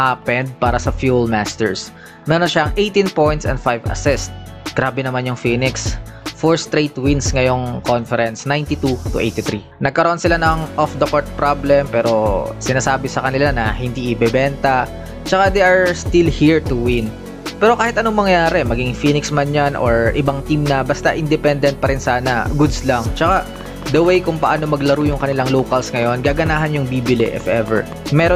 happened para sa Fuel Masters. Meron siyang 18 points and 5 assists. Grabe naman yung Phoenix. 4 straight wins ngayong conference, 92 to 83. Nagkaroon sila ng off the court problem pero sinasabi sa kanila na hindi ibebenta. Tsaka they are still here to win. Pero kahit anong mangyari, maging Phoenix man yan or ibang team na basta independent pa rin sana, goods lang. Tsaka the way kung paano maglaro yung kanilang locals ngayon, gaganahan yung bibili if ever. Meron